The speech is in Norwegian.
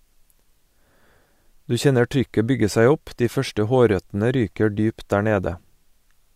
Du kjenner trykket bygge seg opp, de første hårrøttene ryker dypt der nede.